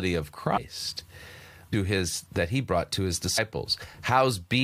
of Christ to his that he brought to his disciples. How's Bede